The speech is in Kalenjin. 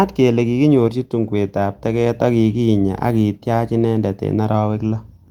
kele kikinyorji tungwek ab teget ak kikinya akityaach inendet eng arawek lo.